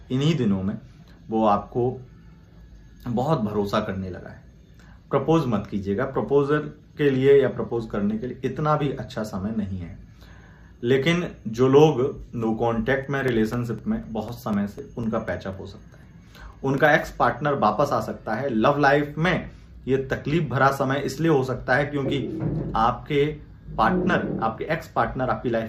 इन्हीं दिनों में वो आपको बहुत भरोसा करने लगा है प्रपोज मत कीजिएगा प्रपोजल के लिए या प्रपोज करने के लिए इतना भी अच्छा समय नहीं है लेकिन जो लोग नो कॉन्टैक्ट में रिलेशनशिप में बहुत समय से उनका पैचअप हो सकता है उनका एक्स पार्टनर वापस आ सकता है लव लाइफ में ये तकलीफ भरा समय इसलिए हो सकता है क्योंकि आपके पार्टनर आपके एक्स पार्टनर आपकी लाइफ